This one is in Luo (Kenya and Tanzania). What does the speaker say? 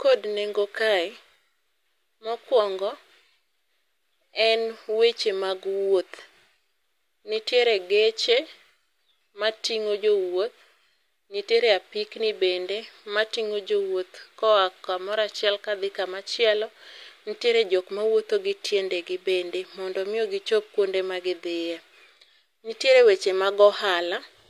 kod nengo kae mokuongo, en weche mag wuoth. Nitiere geche mating'o jowuoth nitiere apikni bende mating'o jowuoth koa kamora achiel kadhii kamachielo, nitiere jokma wuotho gi tiendegii bende mondo migichop kuonde magidhiyee. nitiere weche mag ohola